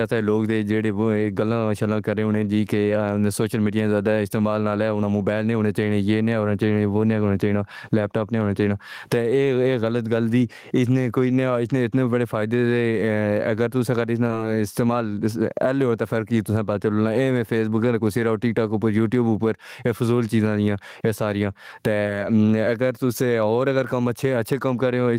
اساں دے لوگ جے گلاں شلاں کرنے ہوڑیں جی کہ سوشل میڈیا دا استعمال نہ کرن تاں ایہہ غلط اے۔ موبائل نہ ہووے، لیپ ٹاپ نہ ہووے، ایہہ ساریاں گلاں ضروری نیں۔ پر سوشل میڈیا دے وڈے فائدے نیں اگر اساں صحیح طریقے نال استعمال کرو۔ فیس بک، ٹک ٹاک، یو ٹیوب تے فضول چیزاں دیکھݨ دی بجائے اگر تساں اچھے کم کرو